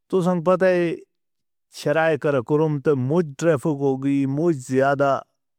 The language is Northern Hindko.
تو سن پتا ہے شرائے کرکرم تو مج ترافک ہو گی، مج زیادہ